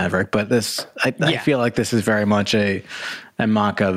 Maverick, but this, I, yeah. I feel like this is very much a a mock